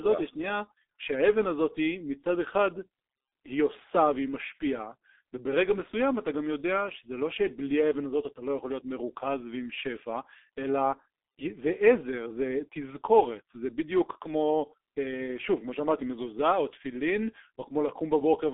הזאת, שנייה. שהאבן הזאת היא מצד אחד היא עושה והיא משפיעה וברגע מסוים אתה גם יודע שזה לא שבלי האבן הזאת אתה לא יכול להיות מרוכז ועם שפע אלא זה עזר, זה תזכורת, זה בדיוק כמו אה, שוב כמו שאמרתי מזוזה או תפילין או כמו לקום בבוקר